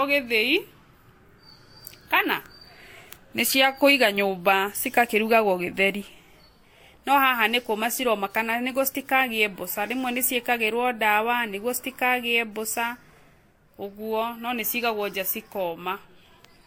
gĩthĩi kana nĩciakwĩiga nyũmba cikakĩrugagwo gĩtheri, no haha nĩkũma ciroma kana nĩguo citikagĩe mbũca, rĩmwe nĩciĩkagĩrwo dawa nĩguo citikagĩe mbuca ũguo, no nĩcigagwo nja cikoma.